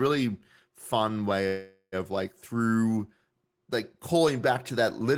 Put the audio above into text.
really fun way of like through like calling back to that